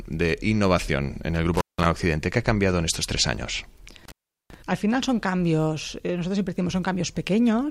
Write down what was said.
de innovación en el Grupo Occidente, ¿qué ha cambiado en estos tres años? Al final son cambios, eh, nosotros siempre decimos son cambios pequeños,